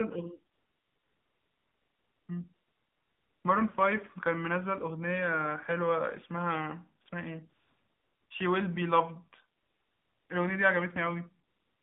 أغ... مارون فايف كان منزل أغنية حلوة اسمها اسمها ايه She will be loved الأغنية دي عجبتني أوي